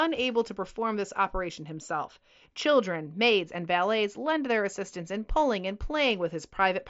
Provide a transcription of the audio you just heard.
unable to perform this operation himself. Children, maids, and valets lend their assistance in pulling and playing with his private